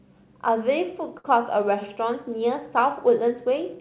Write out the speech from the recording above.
are there food courts or restaurants near South Woodlands Way